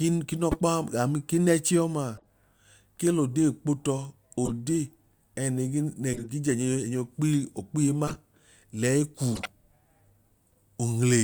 ki k'inọkpa ami k'inọkpa ọmaa ke l'odee kpo tọọ odee ẹnoo ge noee ge jẹjẹnjọkpiye ma. Leyi ku onwulei